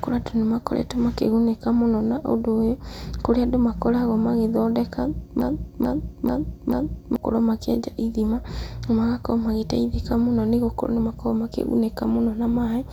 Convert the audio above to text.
andũ nĩ makoretwo makĩgunĩka mũno na ũndũ ũyũ, kũrĩa andũ makoragwo magĩthondeka gũkorwo makĩenja ithima, na magakorwo magĩteithĩka mũno, nĩ gũkorwo nĩ makoragwo makĩgunĩka mũno na maĩ,